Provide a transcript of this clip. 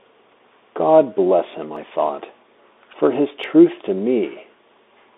"God bless him," I thought, "for his truth to me!"